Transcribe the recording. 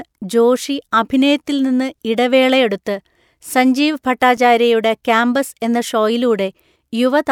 ജോഷി അഭിനയത്തിൽ നിന്ന് ഇടവേള എടുത്ത് സഞ്ജീവ് ഭട്ടാചാര്യയുടെ കാമ്പസ് എന്ന ഷോയിലൂടെ